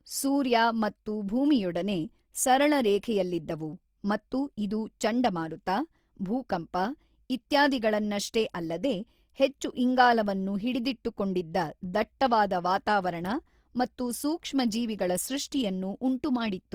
ಸೂರ್ಯ ಮತ್ತು ಭೂಮಿಯೊಡನೆ ಸರಳ ರೇಖೆಯಲ್ಲಿದ್ದವು ಮತ್ತು ಇದು ಚಂಡಮಾರುತ, ಭೂಕಂಪ ಇತ್ಯಾದಿಗಳನ್ನಷ್ಟೇ ಅಲ್ಲದೇ, ಹೆಚ್ಚು ಇಂಗಾಲವನ್ನು ಹಿಡಿದಿಟ್ಟುಕೊಂಡಿದ್ದ ದಟ್ಟವಾದ ವಾತಾವರಣ ಮತ್ತು ಸೂಕ್ಷ್ಮಜೀವಿಗಳ ಸೃಷ್ಟಿಯನ್ನು ಉಂಟುಮಾಡಿತ್ತು.